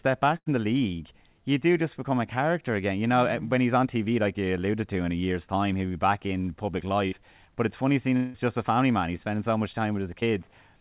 step back from the league, you do just become a character again. You know, eh, when he's on TV, like you alluded to, in a year's time, he'll be back in public life. But it's funny seeing as just a family man. He's spending so much time with his kids.